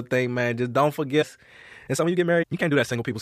thing, man. Just don't forget us. And so when you get married, you can't do that single people